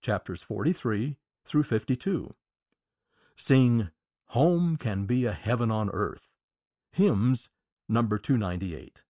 chapters 43 through 52. Sing Home Can Be a Heaven on Earth, hymns number 298.